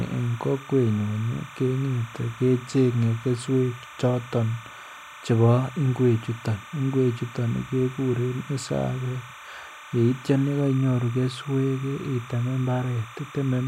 en kokwenyun kengete kechenge keswek choton chebo ngwechuton, ngwechuton kekuren isagek yeityo yekainyoru keswek item mbaret iteme